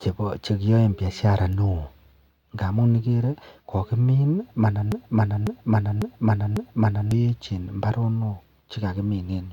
chebo cekiyoen biashara neoo ngamun ikere kokimin mananas yechen imbaronok chekakimin en